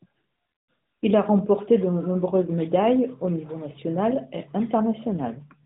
Il a remporté de nombreuses médailles au niveau national et international.